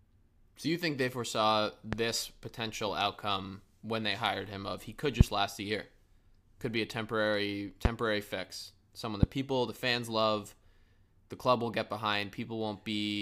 so you think they foresaw this potential outcome when they hired him of he could just last a year. Could be a temporary temporary fix. Someone the people, the fans love, the club will get behind, people won't be